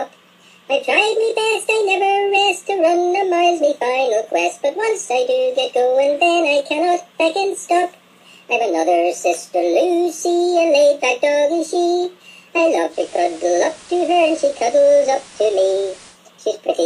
I try me best, I never rest to run a mile's me final quest. But once I do get going, then I cannot back and stop. I've another sister, Lucy, a laid back doggy, she. I love to cuddle up to her, and she cuddles up to me. She's pretty